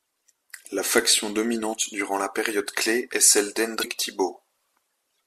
La faction dominante durant la période clef est celle d'Hendrick Thibault.